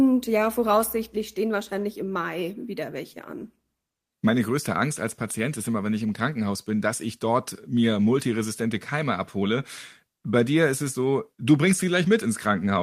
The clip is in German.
Und ja, voraussichtlich stehen wahrscheinlich im Mai wieder welche an. Meine größte Angst als Patient ist immer, wenn ich im Krankenhaus bin, dass ich dort mir multiresistente Keime abhole. Bei dir ist es so, du bringst sie gleich mit ins Krankenhaus.